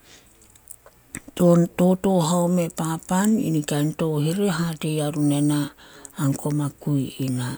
tooh haome papan, yina kain tooh ire, hate yarun ena, an koma kui ina.